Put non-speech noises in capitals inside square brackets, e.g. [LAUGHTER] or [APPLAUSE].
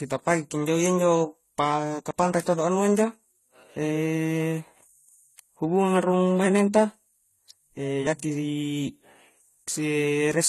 sitappaki ki injo iya injo pakapanra i todo anua injo [HESITATION] hubungang a rung bahineng ta [HESITATION] jaki si rie